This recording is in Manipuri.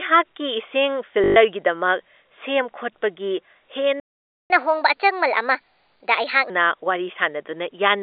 ꯑꯩꯍꯥꯛꯀꯤ ꯏꯁꯤꯡ ꯐꯤꯜꯇꯔꯒꯤꯗꯃꯛ ꯁꯦꯝ ꯈꯣꯠꯄꯒꯤ ꯍꯦꯟꯅ ꯍꯣꯡꯕ ꯑꯆꯪꯃꯜ ꯑꯃꯗ ꯑꯩꯍꯥꯛꯅ ꯋꯥꯔꯤ ꯁꯥꯅꯗꯨꯅ